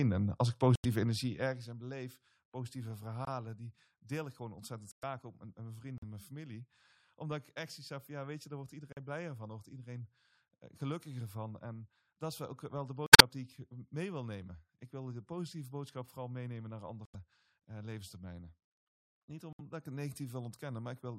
En als ik positieve energie ergens in beleef, positieve verhalen, die deel ik gewoon ontzettend graag op met mijn vrienden en mijn familie. Omdat ik echt zoiets heb ja, weet je, daar wordt iedereen blijer van. Daar wordt iedereen eh, gelukkiger van. En dat is ook wel de boodschap die ik mee wil nemen. Ik wil de positieve boodschap vooral meenemen naar andere eh, levenstermijnen. Niet omdat ik het negatieve wil ontkennen, maar ik wil het